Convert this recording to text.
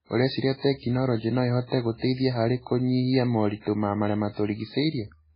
ũreciria tekinoronjĩ no ĩhote gũteithia harĩ kũnyihia moritũ ma marĩa matũrigicĩirie?